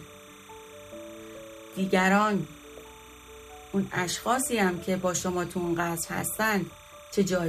دیگران اون اشخاصی هم که با شما تو اون قصر هستند چه